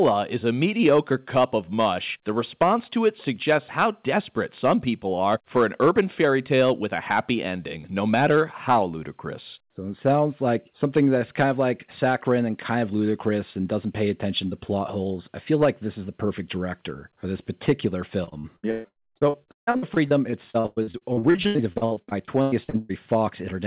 is a mediocre cup of mush, the response to it suggests how desperate some people are for an urban fairy tale with a happy ending, no matter how ludicrous. So, it sounds like something that's kind of like saccharine and kind of ludicrous and doesn't pay attention to plot holes. I feel like this is the perfect director for this particular film. Yep. So, Sound of Freedom itself was originally developed by 20th Century Fox